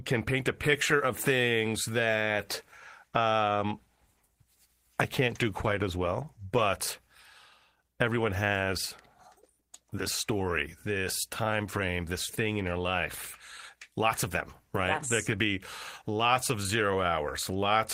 can paint a picture of things that um, I can't do quite as well, but everyone has this story, this time frame, this thing in their life. Lots of them, right? Yes. There could be lots of zero hours, lots